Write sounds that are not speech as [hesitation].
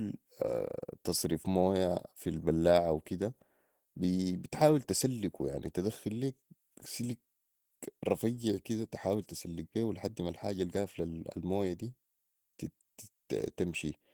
تصريف مويه في البلاعه وكده بتحاول تسلكو يعني تدخل ليك سلك رفيع تحاول تسلك بيهو لحدي ما الحاجة القافله المويه دي [hesitation] تمشي